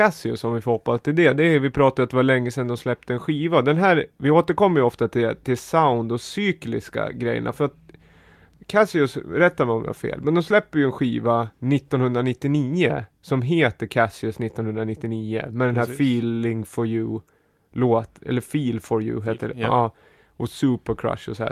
Casio som vi får hoppa till det. Det är vi pratade att det var länge sedan de släppte en skiva. Den här, vi återkommer ju ofta till, till sound och cykliska grejerna. För att Cassius, rätta mig om jag har fel, men de släpper ju en skiva 1999 som heter Cassius 1999 med den här Feeling for you låt, eller Feel for you heter det. Yeah. Ja, och Super Crush och så här,